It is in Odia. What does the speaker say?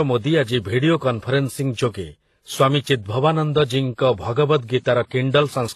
ମୋଦୀ ଆଜି ଭିଡିଓ କନ୍ଫରେନ୍ସିଂ ଯୋଗେ ସ୍ୱାମୀ ଚିଦ୍ଭବାନନ୍ଦଜୀଙ୍କ ଭଗବଦ୍ ଗୀତାର କିଣ୍ଡଲ୍